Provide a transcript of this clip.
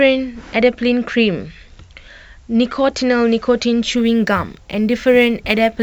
Differin Adapalene Cream Nicotinell Nicotine Chewing Gum and Differin Adapalene